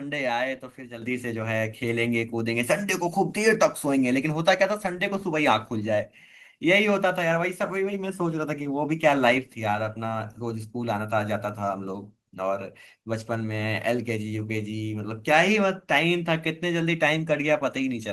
Sunday आए तो फिर जल्दी से जो है खेलेंगे कूदेंगे संडे को खूब देर तक सोएंगे लेकिन होता क्या था संडे को सुबह ही आँख खुल जाए यही होता था यार वही सब वही वही मैं सोच रहा था कि वो भी क्या लाइफ थी यार अपना रोज स्कूल आना था जाता था हम लोग और बचपन में एलकेजी यूकेजी मतलब क्या ही मतलब टाइम था कितने जल्दी टाइम कट गया पता ही नहीं